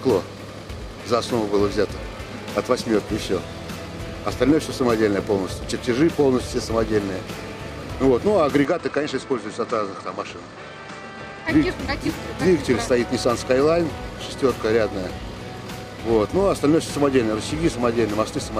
стекло за основу было взято. От восьмерки и все. Остальное все самодельное полностью. Чертежи полностью все самодельные. Ну вот, ну а агрегаты, конечно, используются от разных там машин. Двигатель стоит Nissan Skyline, шестерка рядная. Вот, ну а остальное все самодельное. Рычаги самодельные, мосты